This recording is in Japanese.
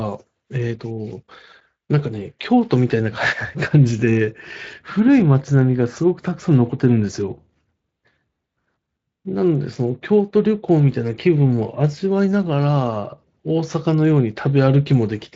えっと、なんかね、京都みたいな 感じで、古い街並みがすごくたくさん残ってるんですよ。なんで、その京都旅行みたいな気分も味わいながら、大阪のように食べ歩きもでき